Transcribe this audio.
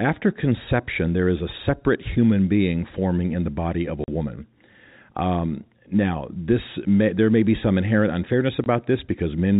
after conception, there is a separate human being forming in the body of a woman. Um, now, this may, there may be some inherent unfairness about this because men